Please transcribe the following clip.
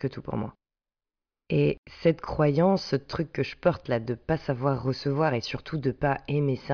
que tout pour moi. Et cette croyance, ce truc que je porte là, de pas savoir recevoir et surtout de pas aimer ça,